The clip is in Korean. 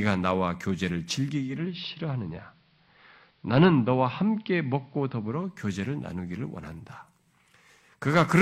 네가 나와 교제를 즐기기를 싫어하느냐? 나는 너와 함께 먹고 더불어 교제를 나누기를 원한다. 그가 그런